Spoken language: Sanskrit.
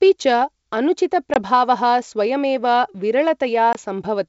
च, अनुचितप्रभावः स्वयमेव विरळतया सम्भवति।